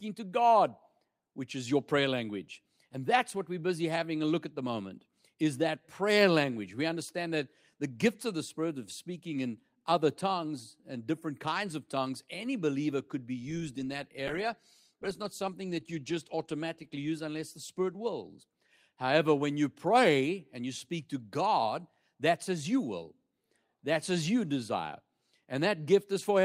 to God, which is your prayer language. And that's what we're busy having a look at the moment is that prayer language. We understand that the gifts of the Spirit of speaking in other tongues and different kinds of tongues, any believer could be used in that area, but it's not something that you just automatically use unless the Spirit wills. However, when you pray and you speak to God, that's as you will, that's as you desire. And that gift is for